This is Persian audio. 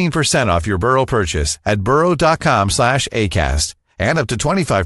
15% off your Burrow purchase at burrow.com slash ACAST and up to 25%